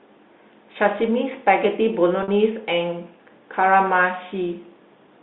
Sashimi Spaghetti Bolognese and Kamameshi